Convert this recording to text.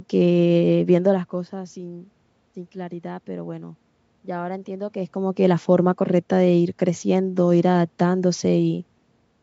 que viendo las cosas sin, sin claridad, pero bueno, ya ahora entiendo que es como que la forma correcta de ir creciendo, ir adaptándose